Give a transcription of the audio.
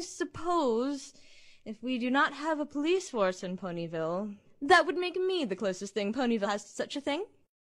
suppose if we do not have a police force in Ponyville, that would make me the closest thing Ponyville has to such a thing.